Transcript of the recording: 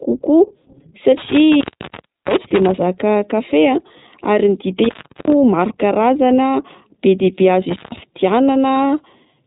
kokoa mahazaka kafé aho. Ary ny dite koa maro karazana, bedebe azo isafidianana